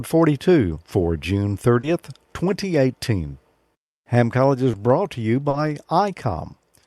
42 for June 30th, 2018. Ham College is brought to you by ICOM.